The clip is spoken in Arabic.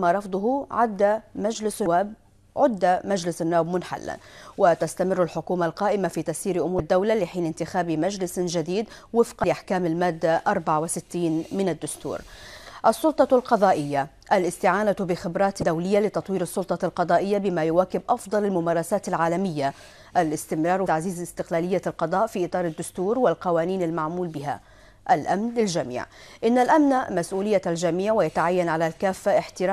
رفضه عد مجلس النواب عد مجلس النواب منحلا وتستمر الحكومة القائمة في تسيير أمور الدولة لحين انتخاب مجلس جديد وفقا لأحكام المادة 64 من الدستور السلطة القضائية الاستعانة بخبرات دولية لتطوير السلطة القضائية بما يواكب أفضل الممارسات العالمية الاستمرار تعزيز استقلالية القضاء في إطار الدستور والقوانين المعمول بها الأمن للجميع إن الأمن مسؤولية الجميع ويتعين على الكافة احترام